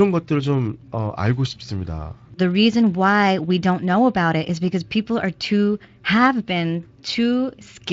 것들을 좀 어, 알고 싶습니다. The reason why we don't know about it is because people are too have been too